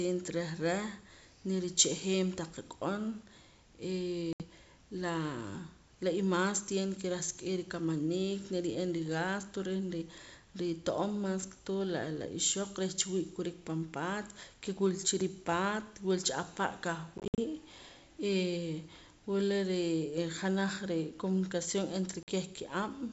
atento reh reh niricha'jeen taq ak'on ee laa la imaas tiene ke rah sik'im rikamaniik nriye'eem rigasto reh nrito'om mas ke todo la la ixoq reh chiwii' kurik pan paat ke wulcha ripaat wulcha ahpa' kah wii' ee wula ree' janaj ree' comunicación entre keh ka'ab'